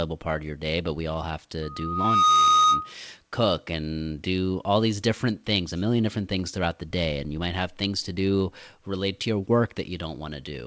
part of your day but we all have to do laundry and cook and do all these different things a million different things throughout the day and you might have things to do related to your work that you don't want to do